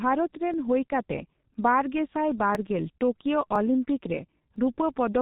ᱵᱷᱟᱨᱚᱛ ᱨᱮᱱ ᱦᱳᱭ ᱠᱟᱛᱮ ᱵᱟᱨᱜᱮᱥᱟᱭ ᱵᱟᱨᱜᱮᱞ ᱴᱳᱠᱤᱭᱳ ᱚᱞᱤᱢᱯᱤᱠᱨᱮ ᱨᱩᱯᱟᱹ ᱯᱚᱫᱚᱠ